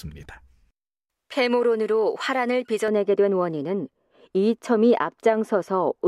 있습니다. 폐모론으로 화란을 빚어내게 된 원인은 이첨이 앞장서서